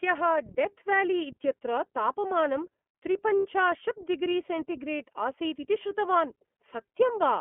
ह्यः डेथ्व्याली इत्यत्र तापमानं त्रिपञ्चाशत् डिग्रीसेण्टिग्रेड् आसीत् इति श्रुतवान्, सत्यं वा?